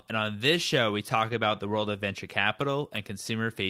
and on this show, we talk about the world of venture capital and consumer